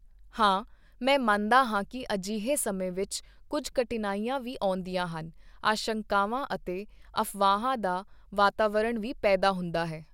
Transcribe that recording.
ਹਾਂ, ਮੈਂ ਮੰਨਦਾ ਹਾਂ ਕਿ ਅਜਿਹੇ ਸਮੇਂ ਵਿੱਚ ਕੁਝ ਕਠਿਨਾਈਆਂ ਵੀ ਆਉਂਦੀਆਂ ਹਨ, ਆਸ਼ੰਕਾਵਾਂ ਅਤੇ ਅਫਵਾਹਾਂ ਦਾ ਵਾਤਾਵਰਣ ਵੀ ਪੈਦਾ ਹੁੰਦਾ ਹੈ।